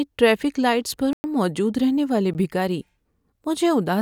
traffic lights پر موجود رہنے والے بھکاری مجھے اداس